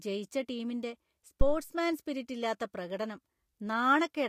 ജയിച്ച ടീമിന്‍റെ സ്പോര്‍ട്സ്മാന്‍സ്പിരിറ്റില്ലാത്ത പ്രകടനം നാണക്കേടായിരുന്നു.